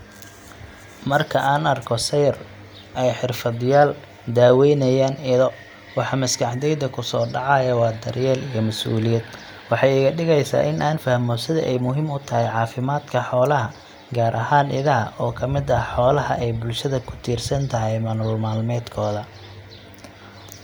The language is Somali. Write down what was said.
Marka aan arko sawir ay xirfadlayaal daweynayaan ido, waxa maskaxdayda ku soo dhacaya waa daryeel iyo mas’uuliyad. Waxay iga dhigeysaa in aan fahmo sida ay muhiim u tahay caafimaadka xoolaha, gaar ahaan idaha oo ka mid ah xoolaha ay bulshada ku tiirsan tahay nolol maalmeedkooda.